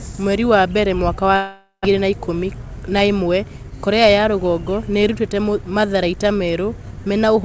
mweri wa mbere mwaka wa igĩrĩ na ikũmi na ĩmwe Korea ya rũgongo nĩ ĩrutĩte matharaita merũ mena